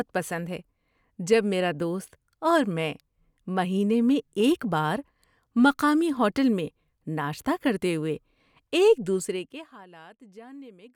پسند ہے جب میرا دوست اور میں مہینے میں ایک بار مقامی ہوٹل میں ناشتہ کرتے ہوئے ایک دوسرے کے حالات جاننے میں